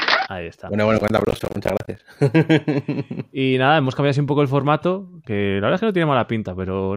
Ahí está. Bueno, bueno, cuenta Blossom, muchas gracias. y nada, hemos cambiado así un poco el formato, que la verdad es que no tiene mala pinta, pero